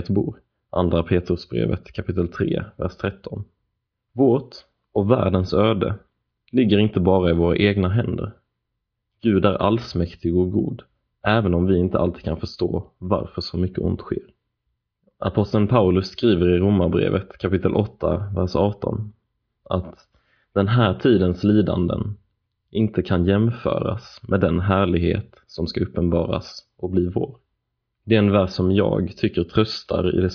bor, Andra Petrusbrevet kapitel 3, vers 13. Vårt och världens öde ligger inte bara i våra egna händer. Gud är allsmäktig och god även om vi inte alltid kan förstå varför så mycket ont sker. Aposteln Paulus skriver i Romarbrevet kapitel 8, vers 18 att den här tidens lidanden inte kan jämföras med den härlighet som ska uppenbaras och bli vår. Det är en vers som jag tycker tröstar i det